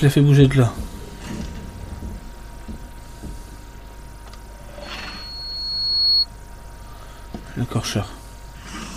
l'ai fait bouger de là. Le corcheur.